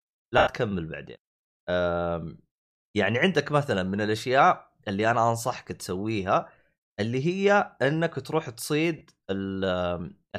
لا تكمل بعدين يعني عندك مثلا من الاشياء اللي انا انصحك تسويها اللي هي انك تروح تصيد